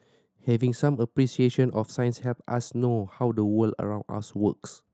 having some appreciation of science help us know how the world around us works